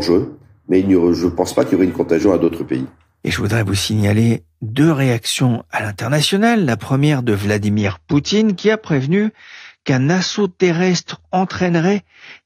dangereux. Mais je ne pense pas qu'il y aurait une contagion à d'autres pays. Et je voudrais vous signaler deux réactions à l'international. La première de Vladimir Poutine qui a prévenu qu'un assaut terrestre entraînerait